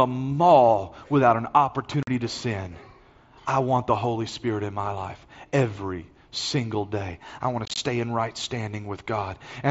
the mall without an opportunity to sin. I want the Holy Spirit in my life every single day. I want to stay in right standing with God. And